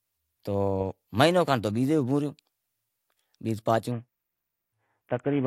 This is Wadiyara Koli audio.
ماں